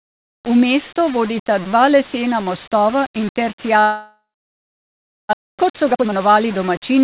V mesto vodita dva lesena mostova in tercialski kot so ga poimenovali domačini,